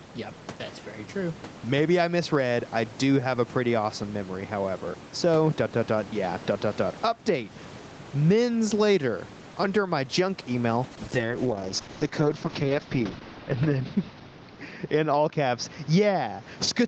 Yep, that's very true. Maybe I misread. I do have a pretty awesome memory, however. So, dot, dot, dot, yeah, dot, dot, dot. Update. Mins later. Under my junk email, there it was. The code for KFP. And then, in all caps, yeah,